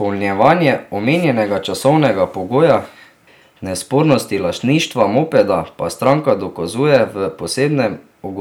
Izpolnjevanje omenjenega časovnega pogoja in nespornosti lastništva mopeda pa stranka dokazuje v posebnem